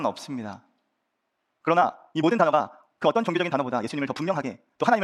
없습니다. 그러나 이 모든 단어가 그 어떤 종교적인 단어보다 예수님을 더 분명하게 또 하나님을